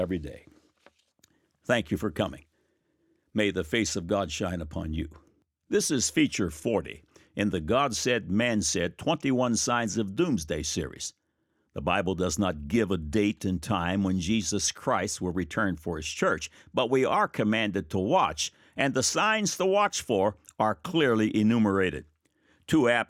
every day. Thank you for coming. May the face of God shine upon you. This is feature 40 in the God Said, Man Said 21 Signs of Doomsday series. The Bible does not give a date and time when Jesus Christ will return for his church, but we are commanded to watch, and the signs to watch for are clearly enumerated. Two